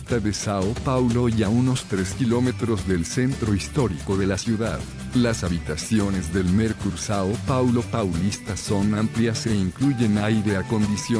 de Sao Paulo y a unos 3 kilómetros del centro histórico de la ciudad. Las habitaciones del Mercur Sao Paulo Paulista son amplias e incluyen aire acondicionado,